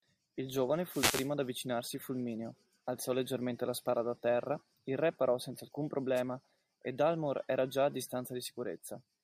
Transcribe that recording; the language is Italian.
Il giovane fu il primo ad avvicinarsi fulmineo, alzò leggermente la spada da terra, il re parò senza alcun problema e Dalmor era già a distanza di sicurezza.